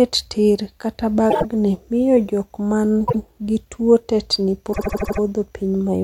bet tir, kata bagni, miyo jok man gi tuo tetni podho piny